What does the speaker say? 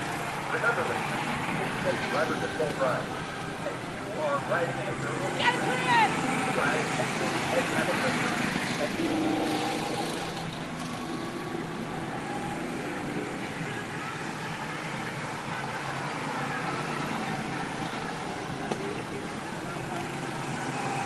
Remember, this is a driver drive. ride, and you Get riding it. Right. Thank you.